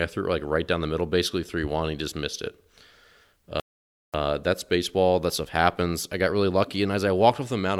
I threw it like right down the middle, basically 3 1, he just missed it. Uh, that's baseball. That stuff happens. I got really lucky. And as I walked off the mound,